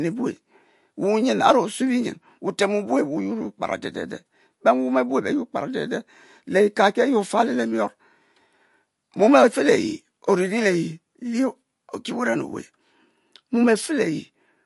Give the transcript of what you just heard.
ebue, we wuyen a’re osue binyin wutem obuu wu yuure kpara de de de be nwom abue be yuon kpara de de de, le elsa la i ayi ofale le mion mome afe le yi, lie oki wuren o’we, mom a’fe le yi